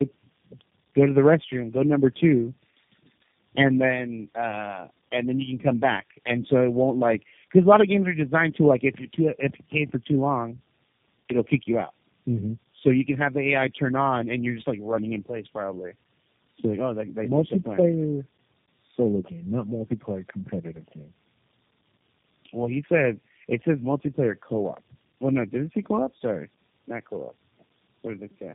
go to the restroom, go number two, and then uh, and then you can come back. And so it won't like because a lot of games are designed to like if you're too if you for too long, it'll kick you out. Mm-hmm. So you can have the AI turn on, and you're just like running in place probably. So like, oh, they, they multiplayer solo game, not multiplayer competitive game. Well, he said it says multiplayer co-op. Well, no, did it say co-op? Sorry, not co-op. What did it say?